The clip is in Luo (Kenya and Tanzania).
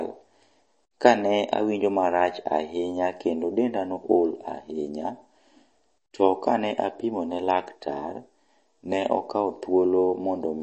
Kane awinjo marach ahinya kendo denda ne o ol ahinya. To kane apimo ne laktar, ne okaw thuolo mondo